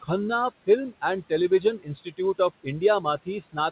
Khanna film and television institute of ઈન્ડિયામાંથી સ્નાતક